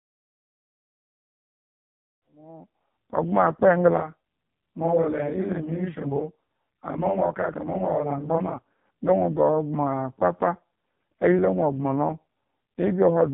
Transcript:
angba la sa da nwo o gbmo akpa engla, nwo wola ilimi ishri mbo. amma nwo kakama nwo wola angbama, nga nwo gtreyi gbmo kpakpa, ahi lo nwo gbmo lo, ibi a hogbren